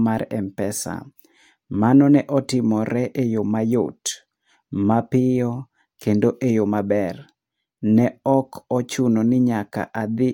mar mpesa mano ne otimore e yo mayot mapiyo kendo e yo ma ber. Ne ok ochuno ni nyaka adhi